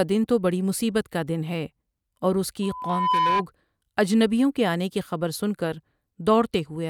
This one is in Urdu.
دن تو بڑی مصیبت کا دن ہے اور اس کی قوم کے لوگ اجنبیوں کے آنے کی خبر سن کر دوڑتے ہوئے